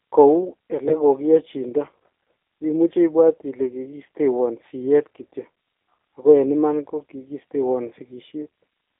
Koun ele kokiyochindo, imuche ibwat ile kikistewon siyet kityo ako eng iman ko kikistewon sikishet.